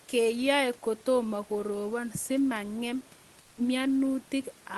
keyae kotomo koropon si mangem mianutik